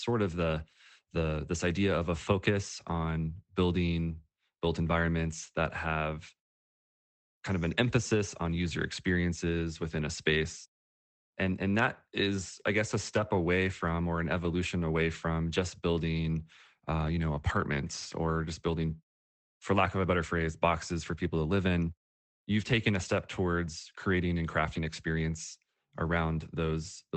sort of the, the, this idea of a focus on building built environments that have kind of an emphasis on user experiences within a space and and that is i guess a step away from or an evolution away from just building uh, you know apartments or just building for lack of a better phrase boxes for people to live in you've taken a step towards creating and crafting experience around those